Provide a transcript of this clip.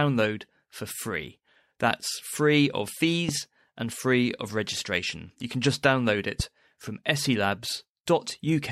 download for free. That's free of fees and free of registration. You can just download it from selabs.uk